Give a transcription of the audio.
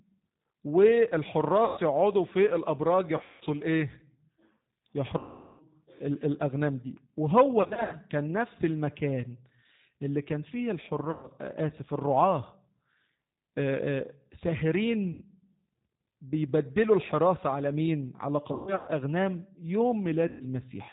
والحراس يقعدوا في الأبراج يحرسوا الإيه؟ يحرسوا الاغنام دي وهو ده كان نفس المكان اللي كان فيه الحراس اسف الرعاه ساهرين بيبدلوا الحراسه على مين على قطيع الاغنام يوم ميلاد المسيح